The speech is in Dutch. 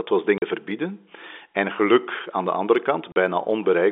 was dingen verbieden, en geluk aan de andere kant, bijna onbereikbaar